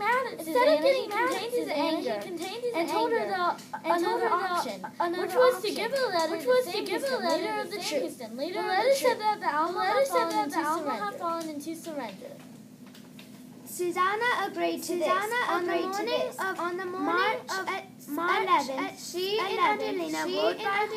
Instead of getting mad at Susanna, he contained his anger and told her the, another option, which was to give a letter to Sam Houston, leader of the troop. The letter said that the Alamo had fallen into surrender. Susanna agreed to this. On the morning of March 11th, she and